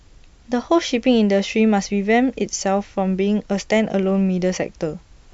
the whole shipping industry must revamp itself from being A standalone middle sector